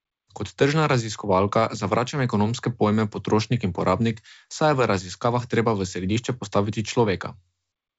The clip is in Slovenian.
Kot tržna raziskovalka zavračam ekonomske pojme potrošnik in porabnik, saj je v raziskavah treba v središče postaviti človeka.